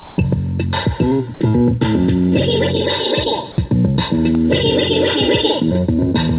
wiki, wiki,